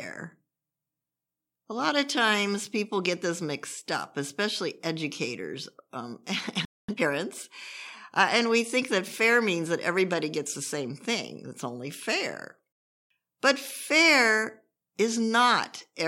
a lot of times people get this mixed up, especially educators um, and parents. Uh, and we think that fair means that everybody gets the same thing. It's only fair. But fair is not